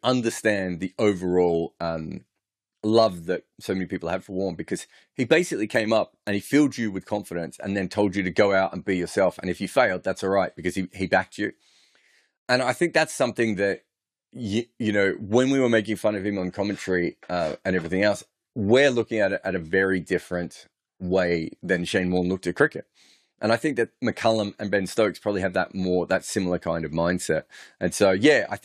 understand the overall um, love that so many people had for Warnie because he basically came up and he filled you with confidence and then told you to go out and be yourself. And if you failed, that's all right because he, he backed you. And I think that's something that, you, you know, when we were making fun of him on commentary uh, and everything else, we're looking at it at a very different way than Shane Warne looked at cricket. And I think that McCullum and Ben Stokes probably have that more that similar kind of mindset. And so, yeah, I